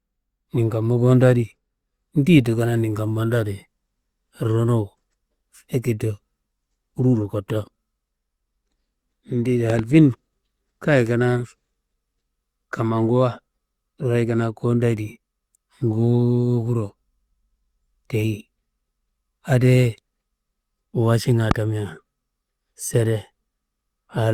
nin kamma kowudo adi, ndeyed kanaa nin kamma da adi ronowu akedo kuruwuro kotto, ndeyedi hal fin? Kayi kanaa kammanguwa, royi kanaa kodaye di nguwufuro tei adiye wašinga tammea sedeye? A